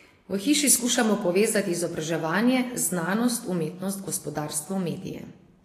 V Hiši skušamo povezati izobraževanje, znanost, umetnost, gospodarstvo, medije.